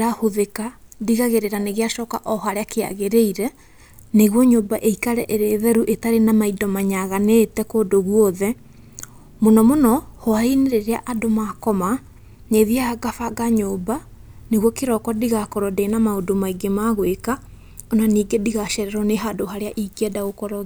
kĩrahũthĩka, ndigagĩrĩra nĩgĩacoka o harĩa kĩagĩrĩire, nĩguo nyũmba ĩikare ĩrĩ theru ĩtarĩ na maindo manyaganĩte kũndũ guothe. Mũno mũno, hwaĩ-inĩ hĩndĩ ĩrĩa andũ maakoma, nĩ thiaga ngabanga nyũmba, nĩguo kĩroko ndĩgakorwo ndĩna maũndũ maingĩ ma gwĩka, ona ningĩ ndigacererwo nĩ handũ harĩa ingĩenda gũkorwo